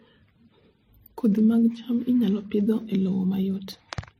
Kodhi mag cham inyalo Pidho e lowo mayot